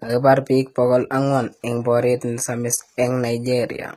kakipar pik bogol angwan eng poryet nesamis eng Nigeria